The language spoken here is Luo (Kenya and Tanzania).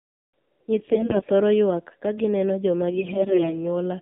Nyithindo thoro yuak ka gineno joma gihero e anyuola